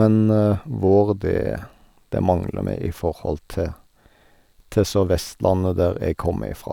Men vår, det det mangler vi i forhold til til Sør-Vestlandet, der jeg kommer ifra.